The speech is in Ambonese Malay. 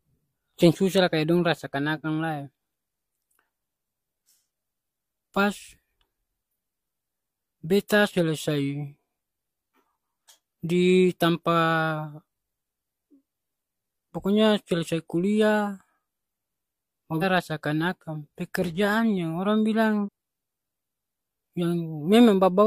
Seng susah lai kaya dong rasakan akang lai. Pas beta selesai di tampa pokonya selesai kuliah baru rasakan akang. Pekerjaan yang orang bilang, memang bapa bapa